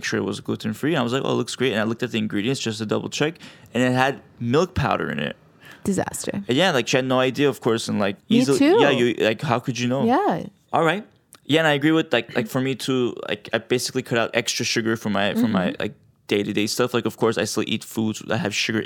sure it was gluten free. And I was like, oh, it looks great. And I looked at the ingredients just to double check, and it had milk powder in it. Disaster. And yeah, like she had no idea, of course, and like me easily. Too. Yeah, you like how could you know? Yeah. All right. Yeah, and I agree with like like for me too. Like I basically cut out extra sugar from my from mm-hmm. my like day to day stuff. Like, of course, I still eat foods that have sugar